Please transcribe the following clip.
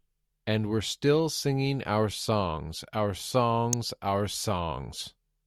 And we're still singing our songs, our songs, our songs!